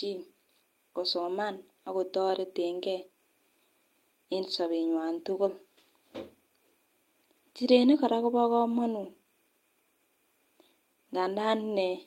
kosoman ak kotoreten gee en sobenywan tuukul. Inchirenik Koraa Kobo komonut nganda inee